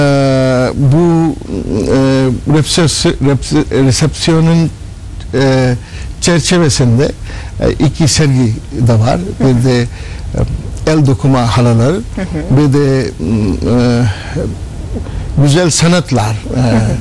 bu e, resepsiyonun e, çerçevesinde iki sergi de var. Bir de el dokuma halıları, bir de güzel sanatlar,